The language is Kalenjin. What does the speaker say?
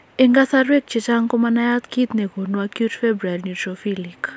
En kasarwek chechang ko manayat kiit negonu acute febrile neutrophilic